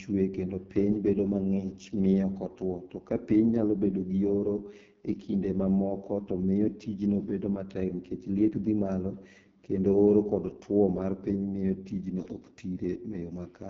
kendo piny bedo mangich miyo ok otuo to ka piny nyalo bedo gi oro e kind mamoko to miyo tijno bedo matek nikech liet dhi malo kendo oro kod tuo mar piny miyo tijno ok tire e yoo makare